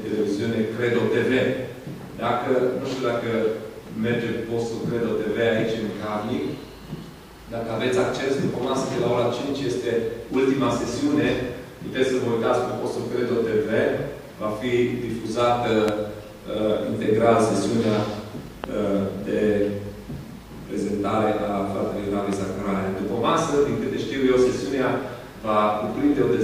televiziune Credo TV. Dacă, nu știu dacă merge postul Credo TV aici în Carnic, dacă aveți acces, după masă de la ora 5 este ultima sesiune, puteți să vă uitați pe postul Credo TV, va fi difuzată Uh, integra sesiunea uh, de prezentare a fratelui Ravi Zacharaia. După masă, din câte știu eu, sesiunea va cuprinde o